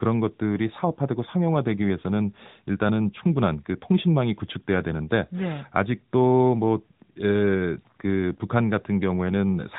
그런 것들이 사업화되고 상용화되기 위해서는 일단은 충분한 그 통신망이 구축돼야 되는데 네. 아직도 뭐 에, 그 북한 같은 경우에는